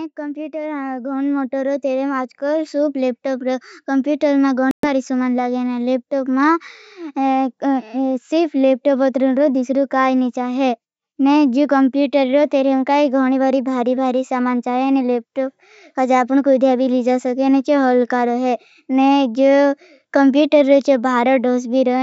कम्पीटर गोन मोटरों तेरेम। आजकल सूप लेप्टप रों कम्पीटर मां गोन भारी सुमान लागेना। लेप्टप मां सूप लेप्टप अतरों रों दिशरों काई नी चाहे। ने जो कम्पीटर रों तेरेम काई गोन भारी भारी सामान चाहे। ने लेप्टप आज आपने कुछ दिया। भी ली जा सके ने चो हल का रो है। ने जो कम्पीटर रों चो भारों डोस भी रों